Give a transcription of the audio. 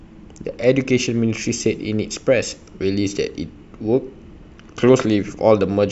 the Education Ministry said in its press release that IT worked closely with all the merging